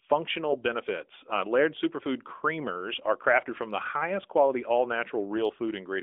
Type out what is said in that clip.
functional benefits. Uh, Laird Superfood Creamers are crafted from the highest quality, all natural, real food ingredients.